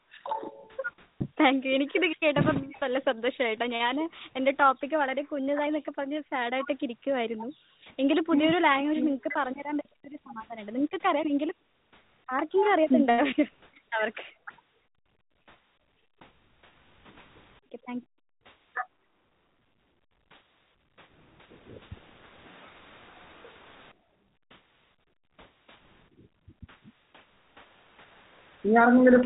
thank you എനിക്കിത് കേട്ടപ്പോ നല്ല സന്തോഷമായിട്ടോ ഞാൻ എന്റെ ടോപ്പിക് വളരെ കുഞ്ഞതായി എന്നൊക്കെ പറഞ്ഞ് സാഡായിട്ടൊക്കെ ഇരിക്കുമായിരുന്നു എങ്കിലും പുതിയൊരു ലാംഗ്വേജ് നിങ്ങൾക്ക് പറഞ്ഞുതരാൻ പറ്റുന്ന ഒരു സമാധാനമുണ്ട് നിങ്ങൾക്ക് അറിയാം എങ്കിലും ആർക്കെങ്കിലും അറിയത്തുണ്ടാവും അവർക്ക് ഇനി ആർക്കെങ്കിലും